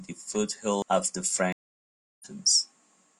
the foothills of the Franklin Mountains.